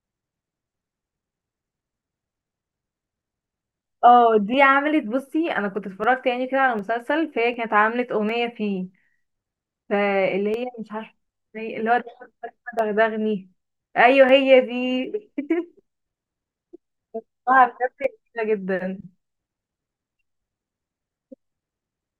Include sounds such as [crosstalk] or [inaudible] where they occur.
اه دي عملت بصي انا كنت اتفرجت يعني كده على مسلسل فهي كانت عملت اغنية فيه فاللي هي مش عارفة زي- اللي هو دغدغني ايوه هي دي [laughs] اه بجد جميلة جدا